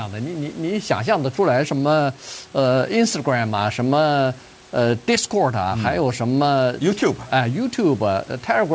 样的，你你你想象得出来什么呃 Instagram 啊，什么呃 Discord 啊，还有什么 YouTube 哎 YouTube